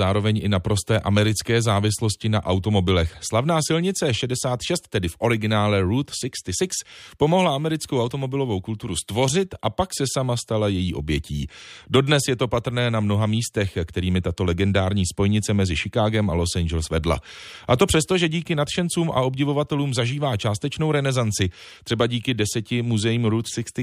zároveň i naprosté americké závislosti na automobilech. Slavná silnice 66, tedy v originále Route 66, pomohla americkou automobilovou kulturu stvořit a pak se sama stala její obětí. Dodnes je to patrné na mnoha místech, kterými tato legendární spojnice mezi Chicagem a Los Angeles vedla. A to přesto, že díky nadšencům a obdivovatelům zažívá částečnou renesanci, třeba díky deseti muzeím Route